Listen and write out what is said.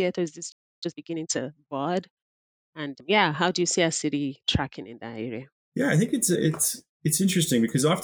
yet, or is this just beginning to bud? And yeah, how do you see our city tracking in that area? Yeah, I think it's it's it's interesting because often